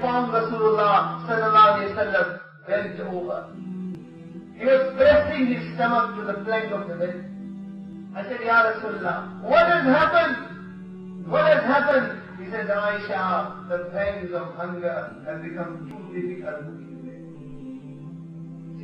found Rasulullah sallallahu alayhi wasallam bent over. He was pressing his stomach to the plank of the bed. I said, Ya Rasulullah, what has happened? What has happened? He says, Aisha, the pangs of hunger have become too difficult to me.'